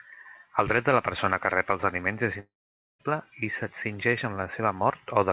El dret de la persona que rep els aliments és i s'extingeix amb la seva mort o